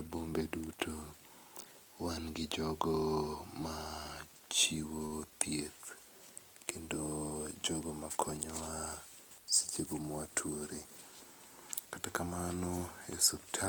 bombe duto wan gi jogo ma chiwo thieth kendo jo ma konyowa seche go ma watuore. Kata kamano e osiptal